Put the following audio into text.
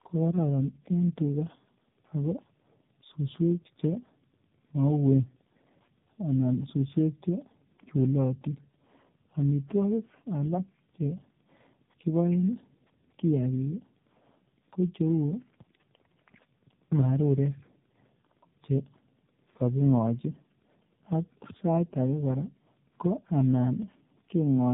kokraran en tuga Ako susuek chemauwen . Anan suswek che chulatin, amituakik alak chekiboen kiagik ih ko cheuu marurek, cha kaking'ochi anan sait age kora anan keng'ochi